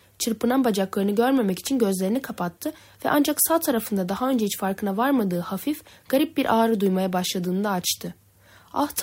Çırpınan bacaklarını görmemek için gözlerini kapattı ve ancak sağ tarafında daha önce hiç farkına varmadığı hafif, garip bir ağrı duymaya başladığında açtı. Ah